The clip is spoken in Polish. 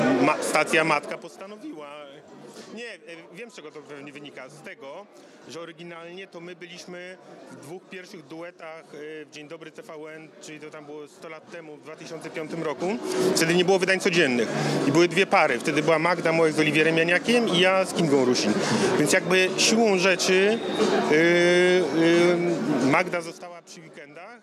ma, stacja matka postanowiła. Nie, e, wiem z czego to pewnie wynika. Z tego, że oryginalnie to my byliśmy w dwóch pierwszych duetach e, w Dzień Dobry TVN, czyli to tam było 100 lat temu, w 2005 roku. Wtedy nie było wydań codziennych i były dwie pary. Wtedy była Magda Mołek z Oliwierem Janiakiem i ja z Kingą Rusin. Więc jakby siłą rzeczy yy, yy, Magda została przy weekendach.